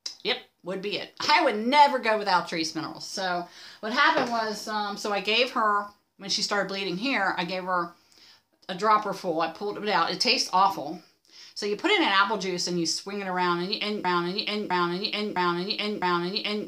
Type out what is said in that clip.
Yep, would be it. I would never go without trace minerals. So what happened was, um, so I gave her, when she started bleeding here, I gave her a dropper full. I pulled it out. It tastes awful. So you put in an apple juice and you swing it around and you, and